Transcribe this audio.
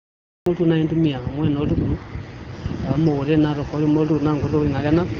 polepole oltukutuk nai intumiya amu ore nai oltukutuk amu ore mukokoteni naa tofauti oltukutuk naa nkuti tokitin ake enap